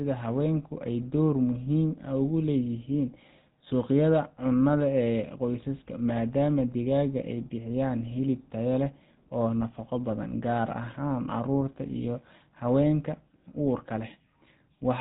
sida haweenku ay door muhiim ah ugu leeyihiin suqyadda cunnada ee qoysaska, maadaama digaagga ay bixiyaan hilib tayo leh oo nafaqo badan, gaar ahaan carruurta iyo haweenka uurka leh. Waxaa